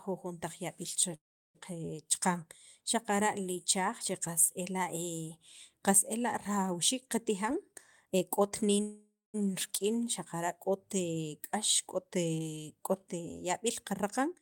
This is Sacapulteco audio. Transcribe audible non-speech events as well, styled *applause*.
jujon taq yab'iil che chaqan xaqara' li ichaaj che qs ela' qas ela' rajawxiik qatijan k'ot niin rik'in k'ot k'ax k'ot *hesitation* k'ot yab'iil qaraqan